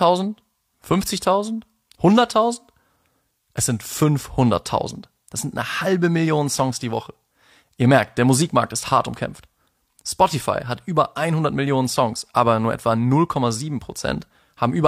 10.000? 50.000? 100.000? Es sind 500.000. Das sind eine halbe Million Songs die Woche. Ihr merkt, der Musikmarkt ist hart umkämpft. Spotify hat über 100 Millionen Songs, aber nur etwa 0,7% Prozent haben über